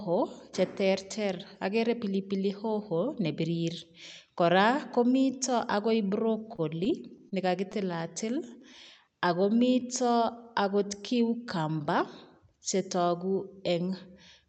chetereter, agere pilipili hoho nepirir. Kora komito akoi brocholi nekakitilatil akomito akot cucumber chetogu eng